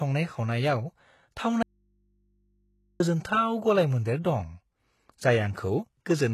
संनाय-खावनायाव थावनायफोरनि गोजोनथाव गलायमोन्देर दं, जाय आंखौ